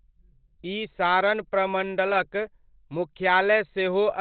ई सारन प्रमण्डलक मुख्यालय सहो